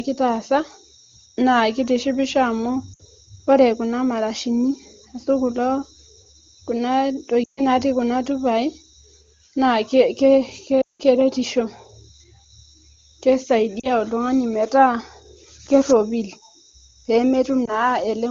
nagita aasa naa keitisipisho amu ore kuna marashini aashu kuna tokitin natii kuna tupai naa keretisho keisaidia oltungani metaa keropil pee meitoki atum naa ele